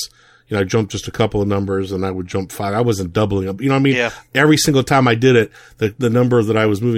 you know I jumped just a couple of numbers and I would jump five. I wasn't doubling up. You know what I mean? Yeah. Every single time I did it, the the number that I was moving